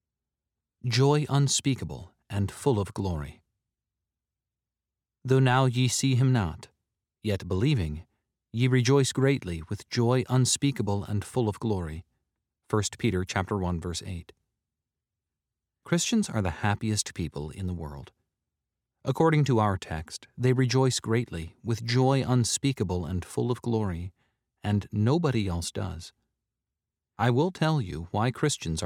Joy unspeakable and full of glory. Though now ye see him not, yet believing, ye rejoice greatly with joy unspeakable and full of glory. 1 Peter chapter 1 verse 8. Christians are the happiest people in the world. According to our text, they rejoice greatly with joy unspeakable and full of glory, and nobody else does. I will tell you why Christians are